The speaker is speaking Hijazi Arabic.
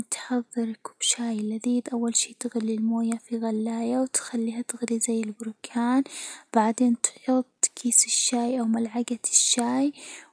تحظر كوب شاي لذيذ، أول شي تغلي الموية في غلاية وتخليها تغلي زي البركان، بعدين تحط كيس الشاي أو ملعجة الشاي